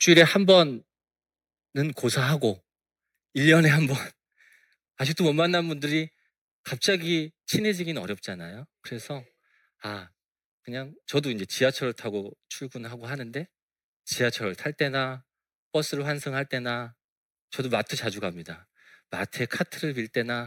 일주일에 한 번은 고사하고 1년에 한 번 아직도 못 만난 분들이 갑자기 친해지긴 어렵잖아요. 그래서 아 그냥 저도 이제 지하철을 타고 출근하고 하는데 지하철 탈 때나 버스를 환승할 때나 저도 마트 자주 갑니다. 마트에 카트를 빌 때나